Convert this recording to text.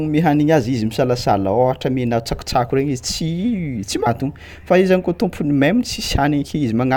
magnome hanigny azy izy misalasala ôhatra amena tsakotsako regny izy tsy tsy magnatogno fa izy zany kôa tômpony même tsisy hanigny ake izy magnatogno